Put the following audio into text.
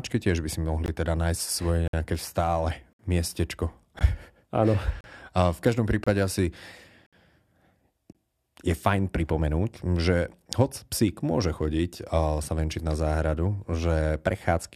mačky tiež by si mohli teda nájsť svoje nejaké stále miestečko. Áno. A v každom prípade asi je fajn pripomenúť, že hoc psík môže chodiť a sa venčiť na záhradu, že prechádzky